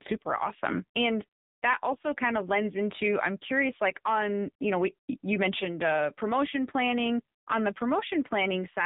super awesome. And that also kind of lends into I'm curious like on, you know, we, you mentioned uh promotion planning. On the promotion planning side,